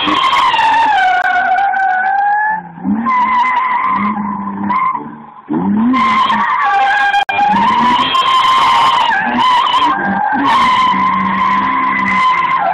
A